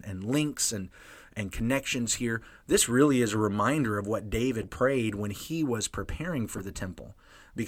and links and and connections here this really is a reminder of what david prayed when he was preparing for the temple